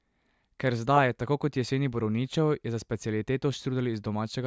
Ker zdaj, tako kot jeseni borovničev, je za specialiteto štrudelj z domačega